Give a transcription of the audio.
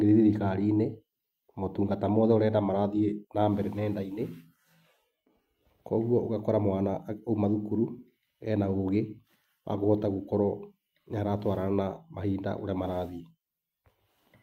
ũngĩthiĩ thirikari-inĩ, motungata mothe ũrenda marathiĩ na mbere ng'enda-inĩ. Kogwo ũgakora mwana auma thukuru ena ũgĩ wa kũhota gũkorwo nĩ aratwarana na mahinda ũrĩa marathiĩ.